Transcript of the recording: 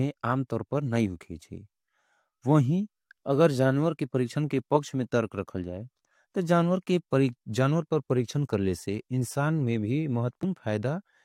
आम तरपर नहीं होगे